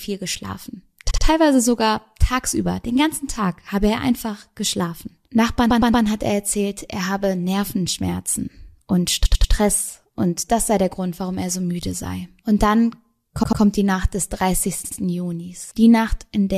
viel geschlafen teilweise sogar tagsüber, den ganzen Tag, habe er einfach geschlafen. Nachbarn hat er erzählt, er habe Nervenschmerzen und Stress und das sei der Grund, warum er so müde sei. Und dann kommt die Nacht des 30. Junis, die Nacht, in